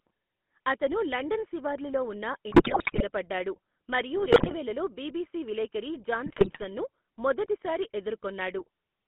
అతను లండన్ శివార్లులో ఉన్న ఇంట్లో స్థిరపడ్డాడు మరియు రెండువేలలో బిబిసి విలేఖరి జాన్ సింప్సన్ను మొదటిసారి ఎదుర్కొన్నాడు.